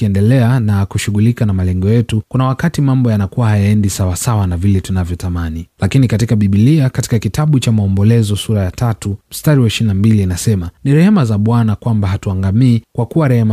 tukiendelea na kushughulika na malengo yetu, kuna wakati mambo yanakuwa hayaendi sawasawa na vile tunavyotamani, lakini katika bibilia katika kitabu cha Maombolezo sura ya tatu mstari wa ishirini mbili inasema ni rehema za Bwana kwamba hatuangamii, kwa kuwa rehema